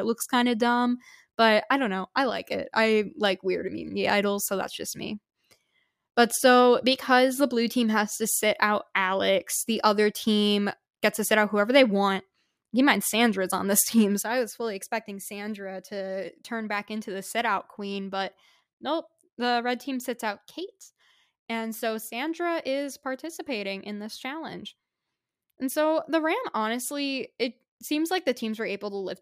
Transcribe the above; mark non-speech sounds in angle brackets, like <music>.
it looks kind of dumb, but I don't know. I like it. I like weird immunity idols, so that's just me. But so because the blue team has to sit out Alex, the other team gets to sit out whoever they want. You mind Sandra's on this <laughs> team, so I was fully expecting Sandra to turn back into the sit out queen, but nope. The red team sits out Kate. And so Sandra is participating in this challenge. And so the RAM, honestly, it seems like the teams were able to lift